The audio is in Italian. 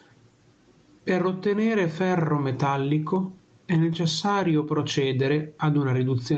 Per ottenere ferro metallico è necessario procedere ad una riduzione